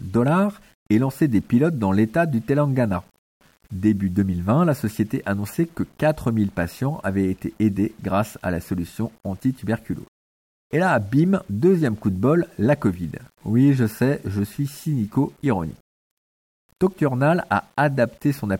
dollars et lancer des pilotes dans l'État du Telangana. Début 2020, la société annonçait que 4000 patients avaient été aidés grâce à la solution anti-tuberculose. Et là, bim, deuxième coup de bol, la Covid. Oui, je sais, je suis cynico-ironique. Docturnal a adapté son